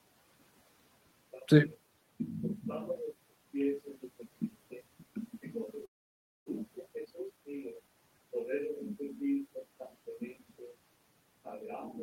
Sí,